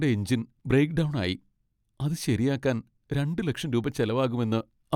engine break down ആയി, അത് ശരിയാക്കാൻ രണ്ട് ലക്ഷം രൂപ ചെലവാകുമെന്ന്